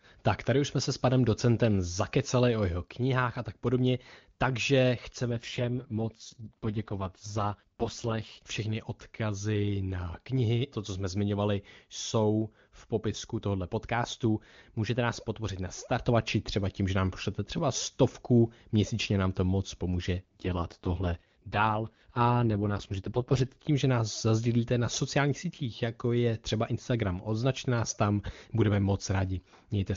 Tak, tady už jsme se s panem docentem zakecali o jeho knihách a tak podobně, takže chceme všem moc poděkovat za poslech. Všechny odkazy na knihy, to, co jsme zmiňovali, jsou v popisku tohoto podcastu. Můžete nás podpořit na startovači, třeba tím, že nám pošlete třeba stovku měsíčně, nám to moc pomůže dělat tohle dál a nebo nás můžete podpořit tím, že nás zazdílíte na sociálních sítích, jako je třeba Instagram. Označte nás tam, budeme moc rádi. Mějte